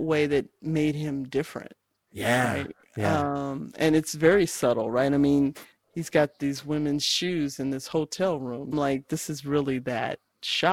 way that made him different yeah. Right? Yeah. Um, and it's very subtle, right? I mean, he's got these women's shoes in this hotel room. like, this is really that shot,